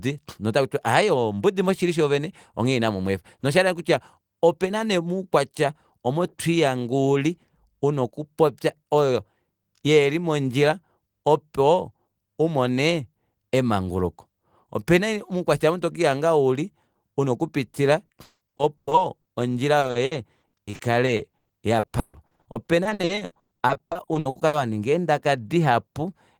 notakuti kutya aaye oo ombudi moshili shoovene onghee ina mumweefa noshaala kutya opena nee mukwatya omo twiihange uli una okupyopya oyo yeeli mondjila opo umone emanguluko opena muukwatya aamu tokihanga uli una okupitila opo ondjila yoye ikale yapalwa opena nee apa una oku kala waninga eendaka dihapu